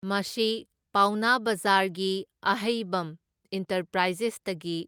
ꯃꯁꯤ ꯄꯥꯎꯅꯥ ꯕꯖꯥꯔꯒꯤ ꯑꯍꯩꯕꯝ ꯏꯟꯇꯔꯄ꯭ꯔꯥꯏꯖꯦꯁꯇꯒꯤ